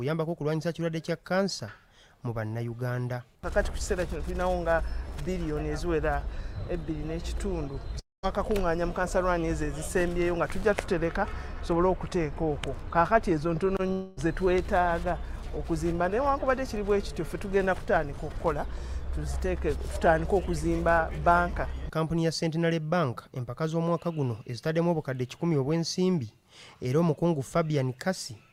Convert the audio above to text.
kuyambako okulwanyisa kirwadde kya kansa mu bannayuganda kakati ku kiseera kino tulinawo nga biriyoni eziwera ebbiri n'ekitundu zetwakakuŋŋaanya mu kansalwani ezo ezisembyeyo nga tujja tutereka tusobole okuteeka okwo kakati ezo ntono nnyo zetwetaaga okuzimba newankubadde kiri bw ekityo ffe tugenda kutandika okukola tutandika okuzimba banka kampuni ya centenary bank empaka z'omwaka guno ezitaddemu obukadde kikumi obw'ensimbi era omukungu fabian kasi